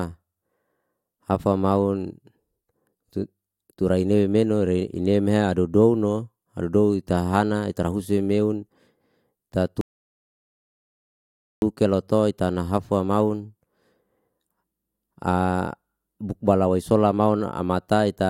afa maun tura ineu menure inemhea adu downo, adu dow ita hana, ita ra huse meun, ita tukel oto ita na hafa maun, bala waisola maun, ama ta ita